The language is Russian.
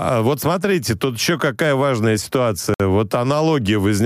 А, вот смотрите, тут еще какая важная ситуация. Вот аналогия